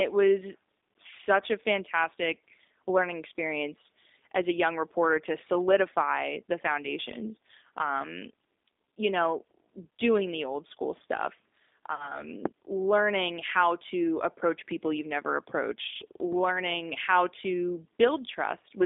it was such a fantastic learning experience as a young reporter to solidify the foundations. Um, you know, doing the old school stuff, um, learning how to approach people you've never approached, learning how to build trust with